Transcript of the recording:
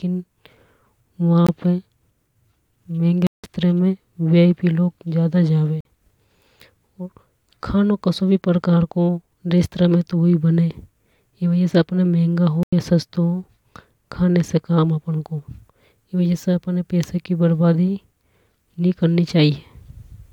वहां पे महंगे रेस्त्रां में वीआइपी लोग ज्यादा जावे खानो कसो भी प्रकार को हो रेस्त्रां में तो उही बने ई वजह से महंगों हो या सस्तो हो खाने से काम हे अपनकों ई वजह से हमें पैसे की बर्बादी नि करनी चाहिए।